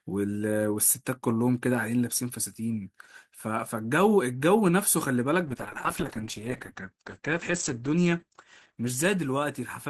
وال- والستات كلهم كده قاعدين لابسين فساتين ف- فالجو الجو نفسه خلي بالك بتاع الحفلة كان شياكة كانت كانت كده تحس الدنيا مش زي دلوقتي الحفلات